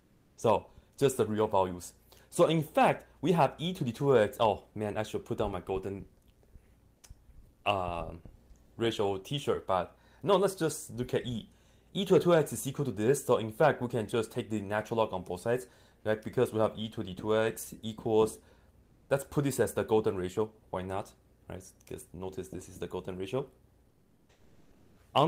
So just the real values. So in fact, we have e to the 2x, oh man, I should put down my golden um, ratio t-shirt, but no, let's just look at e e to the 2x is equal to this, so in fact we can just take the natural log on both sides, right? Because we have e to the 2x equals, let's put this as the golden ratio, why not? Right, because notice this is the golden ratio.